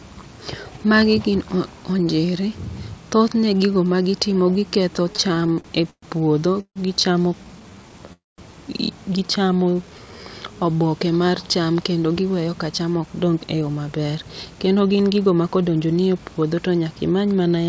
Magi gin onjiri, thothne gigo ma gitimo giketho cham e puodho. Gichamo gichamo oboke mar cham kendo giweyo ka cham ok dong e yo maber. Kendo gin gigo ma kodonjo ni e puodho to nyakimany mana